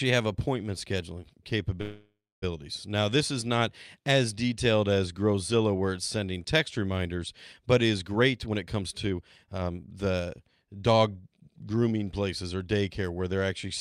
have appointment scheduling capabilities. Now, this is not as detailed as Growthzilla, where it's sending text reminders, but is great when it comes to um, the dog grooming places or daycare where they're actually